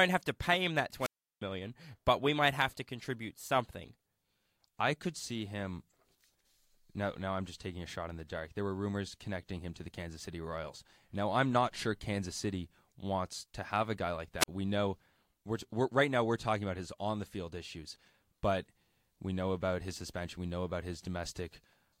don't have to pay him that twenty million, but we might have to contribute something. I could see him now, now I'm just taking a shot in the dark. There were rumors connecting him to the Kansas City Royals. Now I'm not sure Kansas City wants to have a guy like that. We know we're, we're right now we're talking about his on the field issues, but we know about his suspension. We know about his domestic